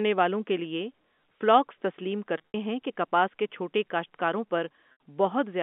والوں کے لیے، فلاکس تسلیم کرتے ہیں کہ کپاس کے چھوٹے کاشتکاروں پر بہت